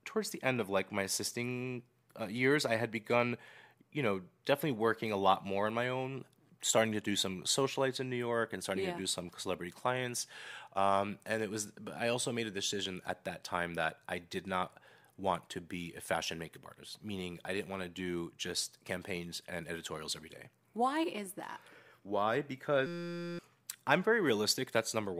towards the end of like my assisting uh, years, I had begun, you know, definitely working a lot more on my own, starting to do some socialites in New York and starting yeah. to do some celebrity clients. Um, and it was, I also made a decision at that time that I did not want to be a fashion makeup artist, meaning I didn't want to do just campaigns and editorials every day. Why is that? Why? Because I'm very realistic. That's number